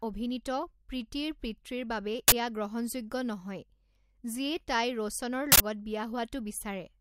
অভিনীত প্ৰীতিৰ পিতৃৰ বাবে এয়া গ্ৰহণযোগ্য নহয়, যিয়ে তাই ৰোছনৰ লগত বিয়া হোৱাটো বিচাৰে।